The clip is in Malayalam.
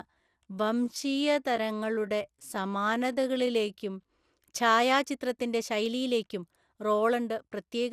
വംശീയ തരങ്ങളുടെ സമാനതകളിലേക്കും ഛായാചിത്രത്തിന്റെ ശൈലിയിലേക്കും റോളണ്ട് പ്രത്യേകം